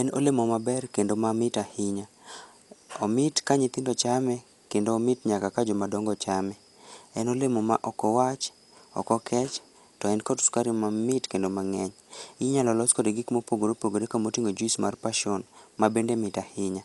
en olemo maber kendo mamit ahinya omit ka nyithiindo chame kendo omit nyaka ka jomadongo chame, en olemo ma okowach, okokech, kendo en kod sukari mamit kendo mang'eny, inyalolos kode gik mopogore opogore kumoting'o juice mar passion ma bende mit ahinya